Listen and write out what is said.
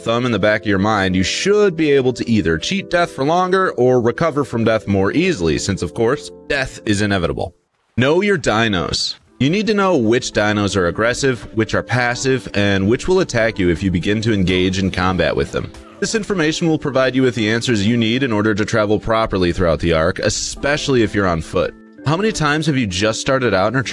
thumb in the back of your mind, you should be able to either cheat death for longer or recover from death more easily, since, of course, death is inevitable. Know your dinos. You need to know which dinos are aggressive, which are passive, and which will attack you if you begin to engage in combat with them. This information will provide you with the answers you need in order to travel properly throughout the Ark, especially if you're on foot. How many times have you just started out and are